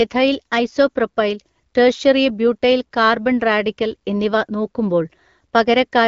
ethyl isopropyl tertiary butyl carbon radical എന്നിവ നോക്കുമ്പോൾ പകരക്കാരുടെ